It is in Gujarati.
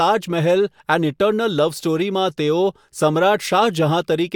'Taj Mahal an eternal love સ્ટોરી'માં તેઓ સમ્રાટ શાહ જહાં તરીકે